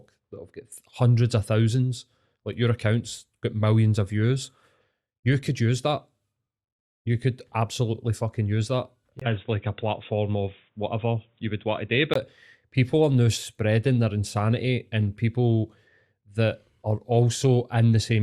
that have got hundreds of thousands. Like your accounts got millions of views. You could use that. You could absolutely fucking use that yeah. as like a platform of whatever you would want to do. But people are now spreading their insanity, and people that are also in the same